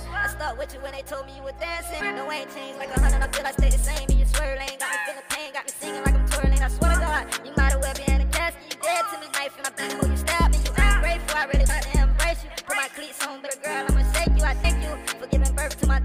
I stuck with you when they told me you were dancing. No, way, ain't changed like a hundred dollar bill. I stay the same and you swirling. Got me feeling pain, got me singing like I'm twirling. I swear to God, you might have well in a casket. You dead to me, knife in my back, hole you stab me. You grateful. I really tried to embrace you. Put my cleats on, baby girl, I'ma shake you. I thank you for giving birth to my